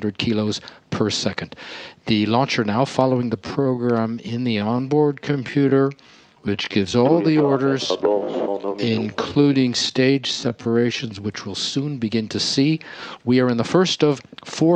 kilos per second. The launcher now following the program in the onboard computer, which gives all the orders, including stage separations, which we'll soon begin to see. We are in the first of four